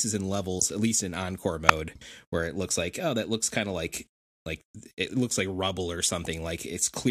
and levels, at least in encore mode, where it looks like, oh, that looks kind of like like it looks like rubble or something. Like it's